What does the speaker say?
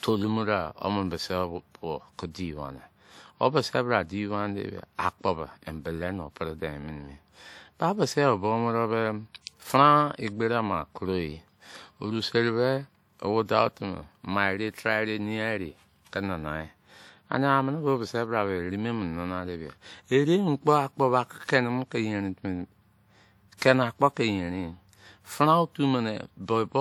Tolumo da winwin bisi yo bo bo ki do weni o basa bra di weni de bia akpo be embele no pri dein mini mi ba bisi yo buo do be fran egberi ama koro yi orusi eri be wo dau otu miniaa ere taara dau otu mini maaere taara ere nein a ere ki nana yi, aria amini bo bisi bra be eremini nana de bia ere mo kpo bo aki keni ke yemi keni akpo ke yenrin yi fran otu mini be bo